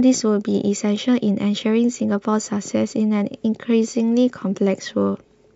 these will be essential in ensuring Singapore's success in an increasingly complex world